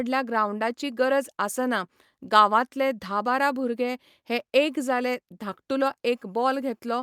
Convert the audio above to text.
व्हडल्या ग्रांवडाची गरज आसना गांवांतले धा बारा भुरगे हे एक जाले धाकटुलो एक बॉल घेतलो,